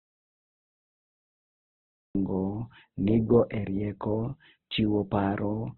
dongo ni go e rieko chiwo paro